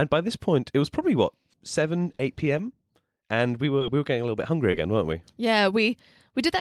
and by this point, it was probably what seven, eight p.m. And we were we were getting a little bit hungry again, weren't we? Yeah, we we did that